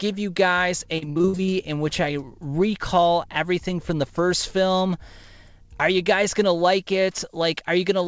give you guys a movie in which I recall everything from the first film, are you guys going to like it? Like, are you going to